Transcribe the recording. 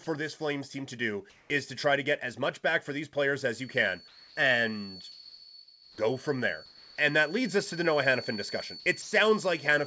for this Flames team to do is to try to get as much back for these players as you can and go from there. And that leads us to the Noah Hanifin discussion. It sounds like Hanifin is